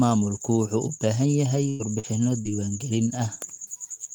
maamulku wuxuu u baahan yahay warbixinno diiwaan gelin ah.